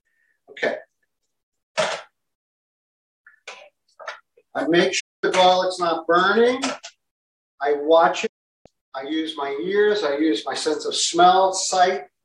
Okay. I make the garlic's not burning. I watch I use my ears. I use my sense of smell, sight,